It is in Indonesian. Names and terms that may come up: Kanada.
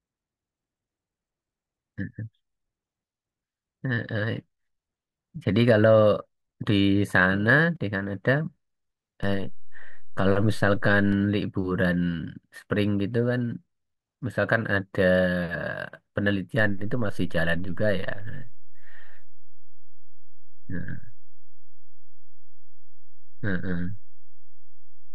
Eh, eh, Jadi kalau di sana, di Kanada, eh, kalau misalkan liburan spring gitu kan, misalkan ada penelitian itu masih jalan juga ya. Nah, eh, eh,